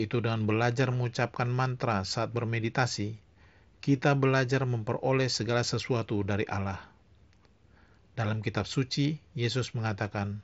yaitu dengan belajar mengucapkan mantra saat bermeditasi, kita belajar memperoleh segala sesuatu dari Allah. Dalam kitab suci, Yesus mengatakan,